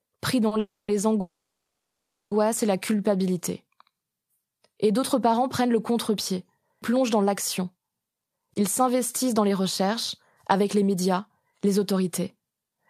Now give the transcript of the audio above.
pris dans les angoisses et la culpabilité. Et d'autres parents prennent le contre-pied, plongent dans l'action. Ils s'investissent dans les recherches, avec les médias, les autorités.